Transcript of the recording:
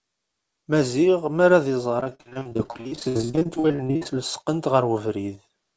Maziɣ mi ara ad iẓer akken amddakel-is zgant wallen-is lesqent ɣer ubrid.